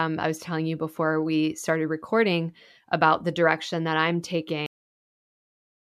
um, I was telling you before we started recording about the direction that I'm taking of